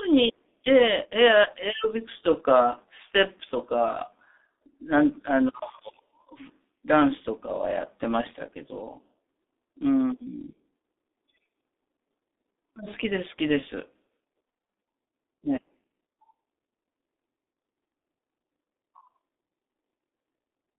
に行って、エア、エアロビクスとか、ステップとか、なん、あの、ダンスとかはやってましたけど、うん。好きです、好きです。ね。